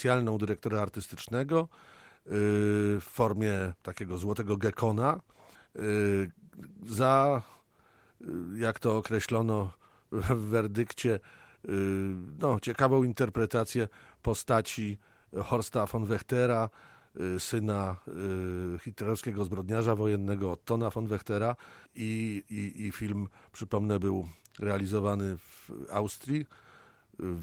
specjalną dyrektora artystycznego y, w formie takiego złotego gekona y, za, y, jak to określono w werdykcie, no, ciekawą interpretację postaci Horsta von Wechtera, syna hitlerowskiego zbrodniarza wojennego Ottona von Wechtera I, i, i film, przypomnę, był realizowany w Austrii w